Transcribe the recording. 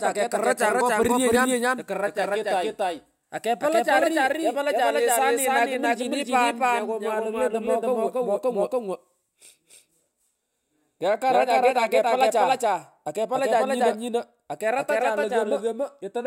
ket takekareracha ngo pororyenyan kekarekacha ketay akepalacha rii kepalacha le saninay kmulchini pan nyokomwongen lo klentoy mokongwo mokongwo kekaracha ketay akepalacha akepalacha nyino aketatacha iu ghomo